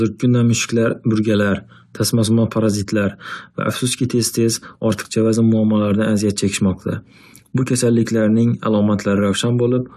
Hozirgi kunda mushiklar burgalar, tasmasmo parazitlar va afsuski tez-tez ortiqcha vazim muammolaridan aziyat chekishmoqda. Bu kasalliklarning alomatlari ravshan bo'lib,